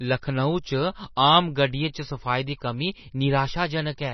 लखनऊ च आम गड्डियें च सफाई दी कमी निराशाजनक